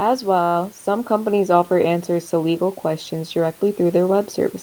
As well, some companies offer answers to legal questions directly through their web services.